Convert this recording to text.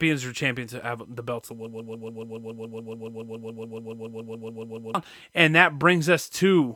Their champions have the belts a little out. And that brings us to